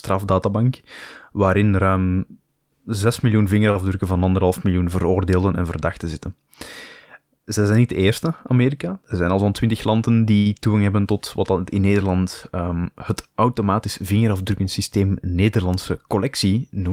strafdatabank, waarin ruim 6 miljoen vingerafdrukken van anderhalf miljoen veroordeelden en verdachten zitten. Ze zijn niet de eerste, Amerika. Er zijn al zo'n twintig landen die toegang hebben tot wat dan in Nederland ehm, het automatisch vingerafdrukkensysteem Nederlandse collectie noemt,